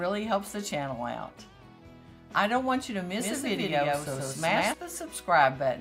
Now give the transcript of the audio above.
really helps the channel out. I don't want you to miss a video, so smash the subscribe button